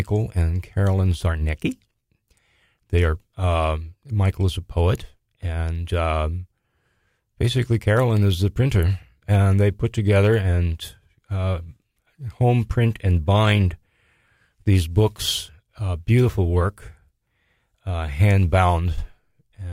Michael and Carolyn Czarnecki. They are uh, Michael is a poet, and um, basically Carolyn is the printer, and they put together and uh, home print and bind these books. Uh, beautiful work, uh, hand bound